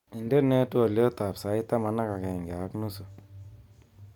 Indenee twoliotab sait taman ak agenge ak nusu